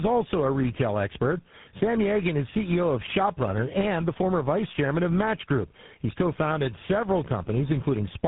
also a retail expert. Sam Yagan is CEO of ShopRunner and the former vice chairman of Match Group. He's co-founded several companies, including